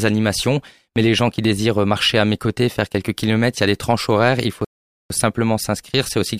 animations, mais les gens qui désirent marcher à mes côtés, faire quelques kilomètres, il y a des tranches horaires, il faut simplement s'inscrire, c'est aussi